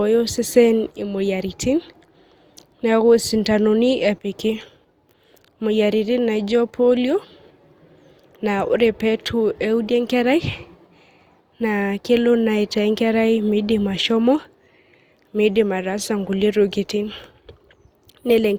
osesen moyiaritin neaku sintanoni epiki moyiaritin naijo polio na ore pitueudi enkerai na kelo aitaa metaa midim ashomo midim araasa nkulie tokitin nelo